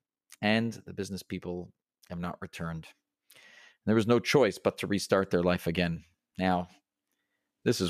and the business people have not returned. there was no choice but to restart their life again. Now, this is